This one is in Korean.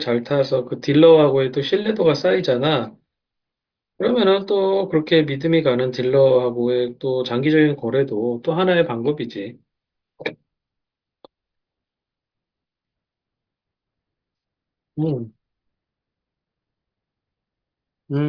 잘 타서 그 딜러하고의 또 신뢰도가 쌓이잖아. 그러면은 또 그렇게 믿음이 가는 딜러하고의 또 장기적인 거래도 또 하나의 방법이지. 음,